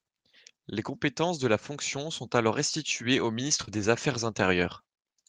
Les compétences de la fonction sont alors restituées au ministre des Affaires intérieures.